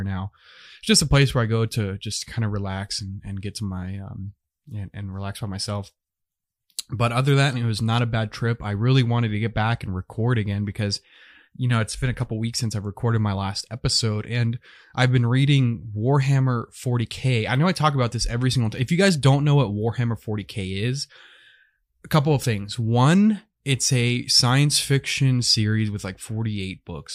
now it's just a place where i go to just kind of relax and, and get to my um and, and relax by myself but other than that, it was not a bad trip. I really wanted to get back and record again because, you know, it's been a couple weeks since I've recorded my last episode, and I've been reading Warhammer 40k. I know I talk about this every single time. If you guys don't know what Warhammer 40k is, a couple of things. One, it's a science fiction series with like 48 books,